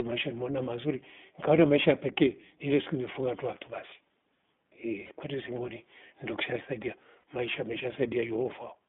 maisha nimeona mazuri nikaora maisha peke nire siku nifunga nduwa tubasi ehh kweri zimori ndo kisha sadia maisha mesha yoova